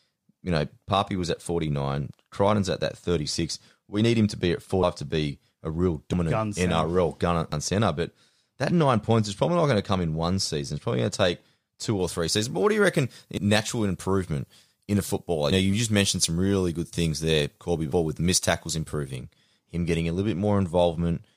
You know, Papi was at 49, Crichton's at that 36. We need him to be at 45 to be a real dominant gun NRL gun, gun center. But that nine points is probably not going to come in one season. It's probably going to take two or three seasons. But what do you reckon in natural improvement in a footballer? know, you just mentioned some really good things there, Corby, before with the missed tackles improving, him getting a little bit more involvement,